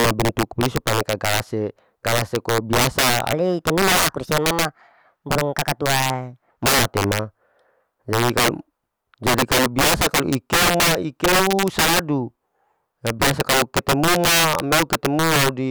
ina bentuk wisu paneka galase, galas seso biasa alei ti ninu laku rese ma ma burung kaka tua maletema jaji kalu, jadi kalu biasa kalau ikeo ma ikeuuu saladu ta biasa kalu ketemu ma ameo ketemu audi